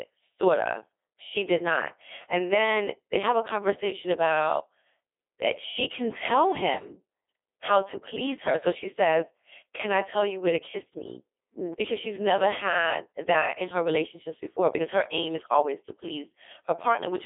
it sort of she did not and then they have a conversation about that she can tell him how to please her so she says can i tell you where to kiss me Mm. because she's never had that in her relationships before because her aim is always to please her partner which